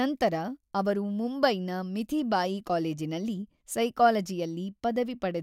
ನಂತರ ಅವರು ಮುಂಬೈನ ಮಿಥಿಬಾಯಿ ಕಾಲೇಜಿನಲ್ಲಿ ಸೈಕಾಲಜಿಯಲ್ಲಿ ಪದವಿ